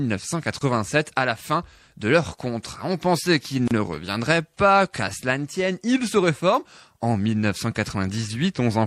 1987 à la fin de leur contrat. On pensait qu'ils ne reviendraient pas, qu'à cela ne tienne, ils se réforment. En 1998, 11 ans